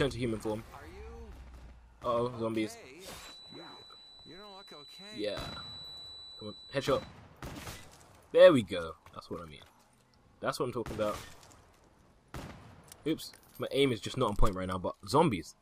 return to human form. Uh oh, zombies. Yeah. Come on, headshot. There we go. That's what I mean. That's what I'm talking about. Oops. My aim is just not on point right now, but zombies.